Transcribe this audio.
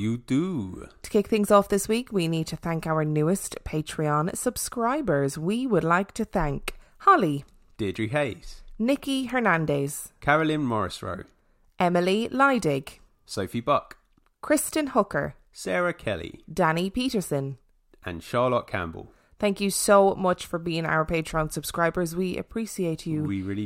you do? To kick things off this week, we need to thank our newest Patreon subscribers. We would like to thank Holly, Deirdre Hayes, Nikki Hernandez, Carolyn Morrisrow, Emily Leidig, Sophie Buck, Kristen Hooker, Sarah Kelly, Danny Peterson, and Charlotte Campbell. Thank you so much for being our Patreon subscribers. We appreciate you. We really